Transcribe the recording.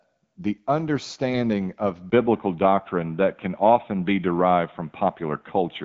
the understanding of biblical doctrine that can often be derived from popular culture